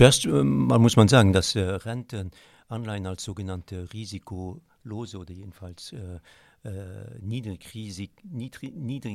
zuerst äh, mal muss man sagen, dass äh, Rentenanleihen als sogenannte risikolose oder jedenfalls äh, äh, Niedrigrisiko-Anlageklasse